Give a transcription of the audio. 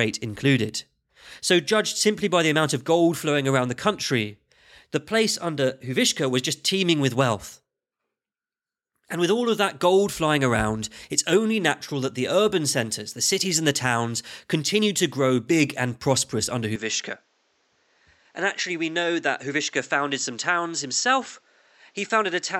Great included. So, judged simply by the amount of gold flowing around the country, the place under Huvishka was just teeming with wealth. And with all of that gold flying around, it's only natural that the urban centres, the cities and the towns, continue to grow big and prosperous under Huvishka. And actually, we know that Huvishka founded some towns himself. He founded a town